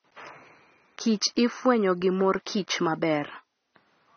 Kich ifwenyo gi mor kich maber.